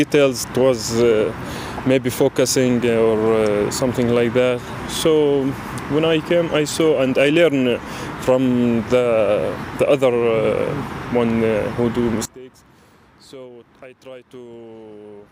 details. It was. Uh, maybe focusing or uh, something like that. So when I came, I saw and I learned from the, the other uh, one uh, who do mistakes. So I try to